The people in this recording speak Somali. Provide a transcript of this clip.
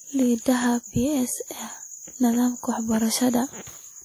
' Lixdhaa Ps' ee nidaamka waxbarashada